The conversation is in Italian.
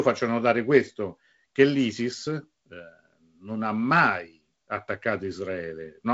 faccio notare questo, che l'ISIS eh, non ha mai attaccato Israele,